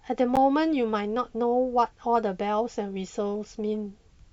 at the moment you might not know what all the bells and whistles mean